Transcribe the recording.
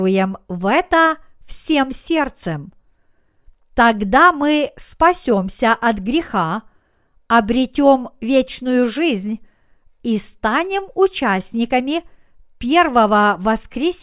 в это всем сердцем. Тогда мы спасемся от греха, обретем вечную жизнь и станем участниками первого воскресения